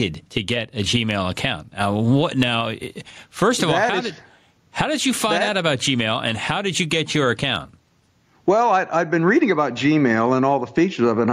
to get a Gmail account. what now? It, First of all, how, is, did, how did you find that, out about Gmail and how did you get your account? Well, I, I'd been reading about Gmail and all the features of it, and